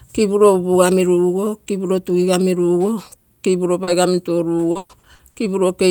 kipuro upugami rugo, kipuro tuhigami ugo, kipuro paigami tuo rugo, kipuro kei